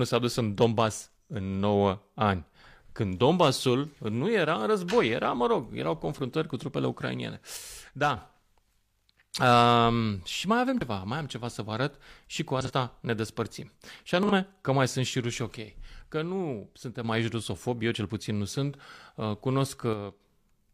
s-a dus în Donbass în 9 ani când Donbassul nu era în război, era, mă rog, erau confruntări cu trupele ucrainiene. Da, Um, și mai avem ceva, mai am ceva să vă arăt și cu asta ne despărțim. Și anume că mai sunt și ruși ok, că nu suntem aici rusofobi, eu cel puțin nu sunt, uh, cunosc uh,